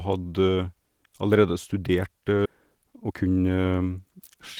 hadde allerede studert å kunne